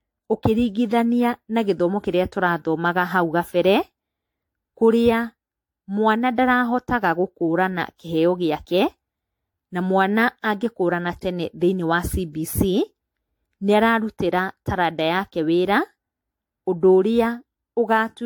ũkĩringithania na gĩthomo ũkĩringithania na gĩthomo kĩrĩa tũrathomaga hau kabere, kũrĩa mwana ndarahotaga gũkũrana kĩheyo gĩake, na mwana angĩkũrana tene thĩiniĩ wa CBC, nĩ ararutĩra taranda yake wĩra, ũndũ ũrĩa ũgatuĩka